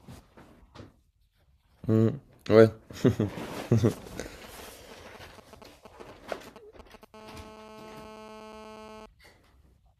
Mm. Ouais,